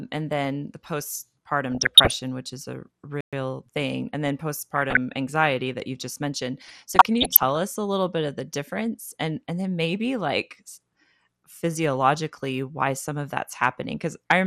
and then the postpartum depression, which is a real thing. And then postpartum anxiety that you've just mentioned. So, can you mm-hmm. tell us a little bit of the difference and, and then maybe like physiologically why some of that's happening. Because I